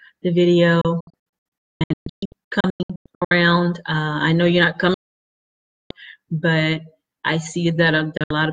the video and keep coming around. Uh, I know you're not coming but I see that a, uh, that a lot of